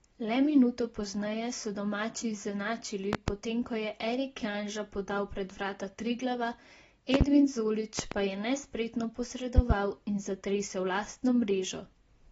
Le minuto pozneje so domači izenačili, potem ko je Erik Janža podal pred vrata Triglava, Edvin Zolić pa je nespretno posredoval in zatresel lastno mrežo.